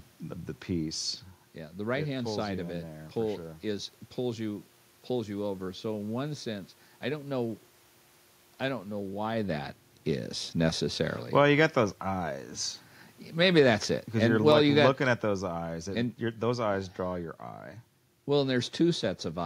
of the piece. Yeah, the right hand side of it there, pull, sure. is pulls you pulls you over. So in one sense, I don't know I don't know why that is necessarily. Well, you got those eyes. Maybe that's it. Because you're well, like you got, looking at those eyes, it, and those eyes draw your eye. Well, and there's two sets of